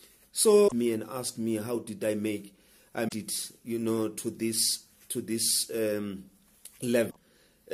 so me and ask me how did i make i it you know to this to this um, level uh,